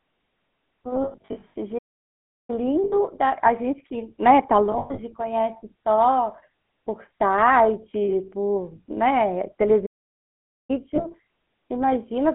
Putz, lindo da- a gente que, né, tá longe, conhece só por site, por, né, televisão, vídeo. Imagina